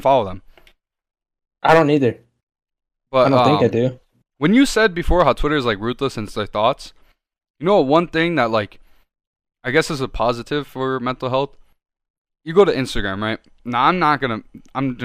follow them. I don't either. But I don't um, think I um, do. When you said before how Twitter is like ruthless in their thoughts, you know one thing that like I guess is a positive for mental health. You go to Instagram, right? Now I'm not gonna I'm gonna